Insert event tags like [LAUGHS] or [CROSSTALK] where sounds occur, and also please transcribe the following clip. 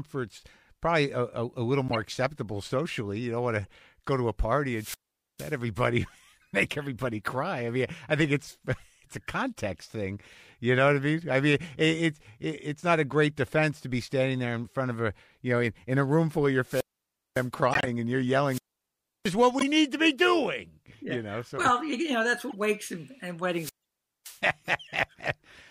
discomfort's probably a, a, a little more acceptable socially. You don't want to go to a party everybody, [LAUGHS] make everybody cry. I mean, I think it's it's a context thing. You know what I mean? I mean, it's it, it's not a great defense to be standing there in front of a you know in, in a room full of your crying, and you're yelling, what we need to be doing." Yeah. You know. So well, you know that's what wakes and, and weddings [LAUGHS]